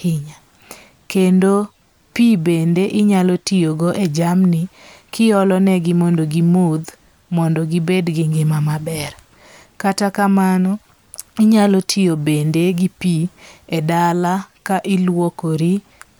ahinya. Kendo pi bende inyalo tiyogo e jamni kiolonegi mondo gimodh mondo gibed gi ngima maber. Kata kamano inyalo tiyobende gi pi e dala ka iluokori